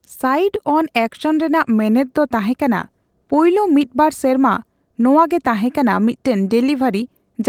ᱥᱟᱭᱤᱰᱼᱚᱱ action ᱨᱮᱱᱟᱜ ᱢᱮᱱᱮᱫ ᱫᱚ ᱛᱟᱦᱮᱠᱟᱱᱟ ᱯᱳᱭᱞᱳ ᱢᱤᱫ ᱵᱟᱨ ᱥᱮᱨᱢᱟ ᱱᱚᱣᱟ ᱜᱮ ᱛᱟᱦᱮᱠᱟᱱᱟ ᱢᱤᱫᱴᱟᱝ ᱰᱮᱞᱤᱵᱷᱟᱨᱤ